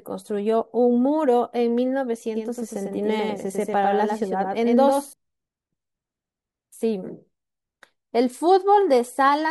construyó un muro en 1969? Se separó la ciudad en dos. Sí. El fútbol de sala